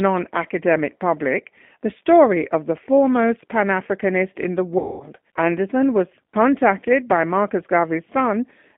non academic public the story of the foremost Pan Africanist in the world. Anderson was contacted by Marcus Garvey's son,